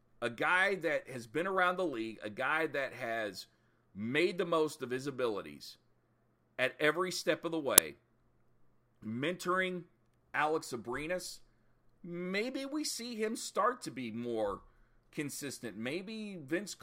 a guy that has been around the league, a guy that has made the most of his abilities at every step of the way, mentoring Alex Abrines, maybe we see him start to be more consistent. Maybe Vince